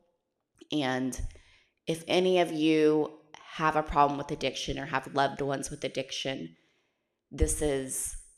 And if any of you have a problem with addiction or have loved ones with addiction, this is